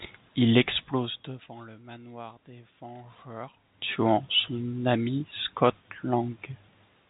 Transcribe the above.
Il explose devant le manoir des Vengeurs, tuant son ami Scott Lang.